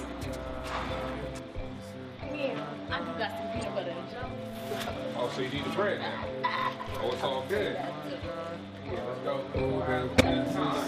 Yeah, I just got some peanut butter and jelly. Oh, so you need the bread now? Oh, it's all good. Yeah, let's go. All my peeps